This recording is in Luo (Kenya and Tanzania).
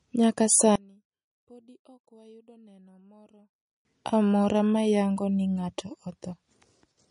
Nyaka sani, podi ok wayudo neno moro amora mayango ni ng'aato otho."